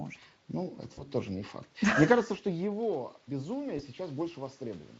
можно. Ну, это вот тоже не факт. Мне кажется, что его безумие сейчас больше востребовано.